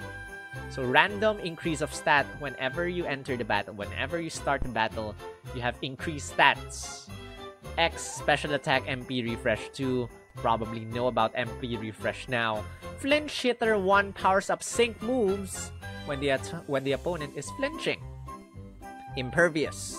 So random increase of stat whenever you enter the battle. Whenever you start the battle, you have increased stats. X special attack MP refresh 2. Probably know about MP refresh now. Flinch Hitter 1 powers up sync moves when the when the opponent is flinching. Impervious.